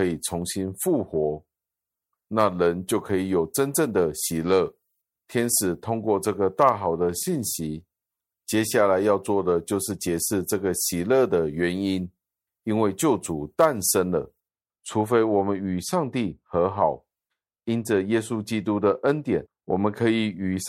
以重新复活，那人就可以有真正的喜乐。天使通过这个大好的信息，接下来要做的就是解释这个喜乐的原因，因为救主诞生了。除非我们与上帝和好，因着耶稣基督的恩典，我们可以与